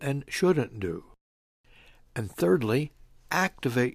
and shouldn't do? And thirdly, activate